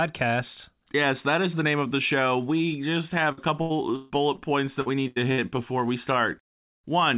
Podcast? Yes, that is the name of the show. We just have a couple bullet points that we need to hit before we start. One,